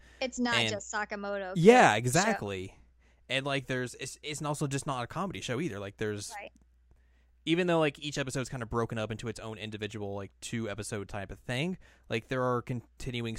It's not and, just Sakamoto. Yeah, exactly. Show. And like there's it's it's also just not a comedy show either. Like there's right even though like each episode is kind of broken up into its own individual like two episode type of thing like there are continuing